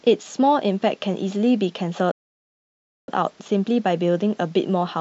its small impact can easily be cancelled out simply by building a bit more